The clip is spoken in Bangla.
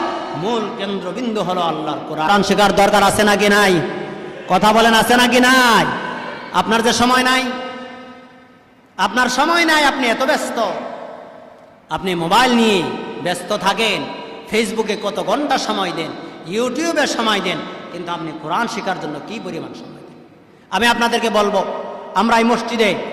মূল কেন্দ্রবিন্দু হলো আল্লাহর কোরআন কোরআন শেখার দরকার আছে নাকি নাই কথা বলেন আছে নাকি নাই আপনার যে সময় নাই আপনার সময় নাই আপনি এত ব্যস্ত আপনি মোবাইল নিয়ে ব্যস্ত থাকেন ফেসবুকে কত ঘন্টা সময় দেন ইউটিউবে সময় দেন কিন্তু আপনি কোরআন শেখার জন্য কি পরিমাণ সময় আমি আপনাদেরকে বলবো আমরা এই মসজিদে